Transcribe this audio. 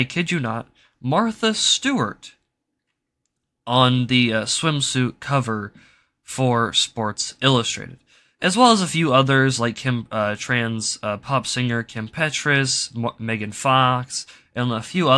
kid you not, Martha Stewart on the uh, swimsuit cover for Sports Illustrated, as well as a few others like Kim, uh, trans uh, pop singer Kim Petras Megan Fox, and a few